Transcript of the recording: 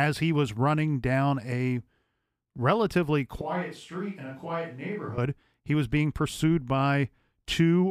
as he was running down a relatively quiet street in a quiet neighborhood. He was being pursued by two